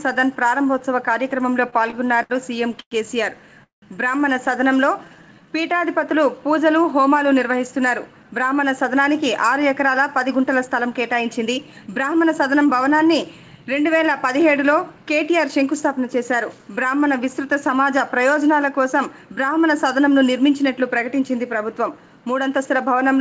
సదన్ ప్రారంభోత్సవ కార్యక్రమంలో పాల్గొన్నారు సీఎం కేసీఆర్ బ్రాహ్మణ సదనంలో పీఠాధిపతులు పూజలు హోమాలు నిర్వహిస్తున్నారు బ్రాహ్మణ సదనానికి ఆరు ఎకరాల పది గుంటల స్థలం కేటాయించింది బ్రాహ్మణ సదనం భవనాన్ని రెండు వేల పదిహేడులో కేటీఆర్ శంకుస్థాపన చేశారు బ్రాహ్మణ విస్తృత సమాజ ప్రయోజనాల కోసం బ్రాహ్మణ సదనంను నిర్మించినట్లు ప్రకటించింది ప్రభుత్వం మూడంతస్తుల భవనంలో